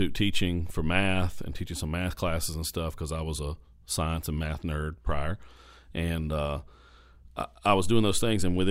teaching for math and teaching some math classes and stuff because I was a science and math nerd prior. And uh, I, I, was doing those things. And within